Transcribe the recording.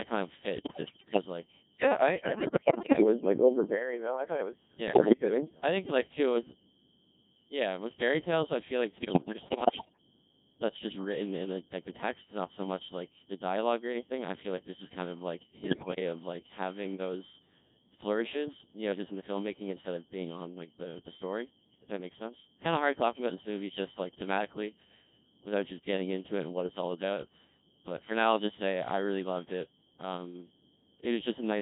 it kind of fit just because like. Yeah, I, I never thought that it was like overbearing though. I thought it was yeah. very fitting. I think like too with, yeah, with fairy tales, I feel like too. There's so much that's just written in the like the text, not so much like the dialogue or anything. I feel like this is kind of like his way of like having those flourishes, you know, just in the filmmaking instead of being on like the the story. If that makes sense. Kind of hard talking about this movie just like thematically, without just getting into it and what it's all about. But for now, I'll just say I really loved it. Um, it was just a nice